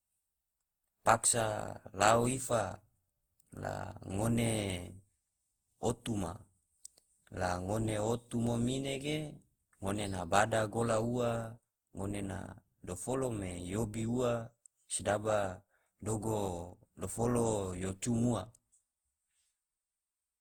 paksa lao ifa la ngone otu ma, la ngone otu mom ine ge ngone bada gola ua, ngone na dofolo me yobi ua sodaba dogo dofolo yo jum ua.